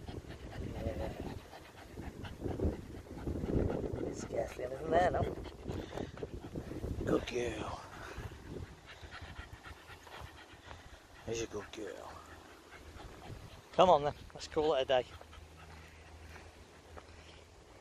Yeah. Scarcely anything there now. Good girl. He's a good girl. Come on then, let's call it a day.